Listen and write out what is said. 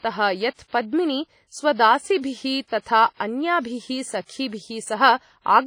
यत् पद्मिनी स्वदासीभिः तथा अन्याभिः सखीभिः सह